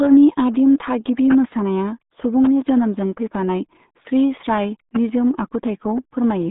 आदिम थागिबि मोसानाया सुबुंनि जोनोमजों फैफानाय स्रि स्राय निजोम आखुथाइखौ फोरमायो।